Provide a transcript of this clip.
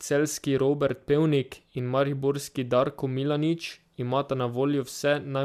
celjski Robert Pevnik in mariborski Darko Milanič, imata na voljo vse